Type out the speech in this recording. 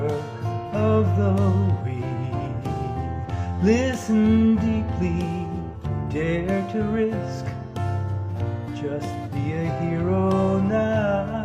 of the weak. Listen deeply, dare to risk. Just